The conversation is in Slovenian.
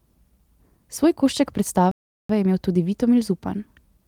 Svoj košček predstave je imel tudi Vitomil Zupan.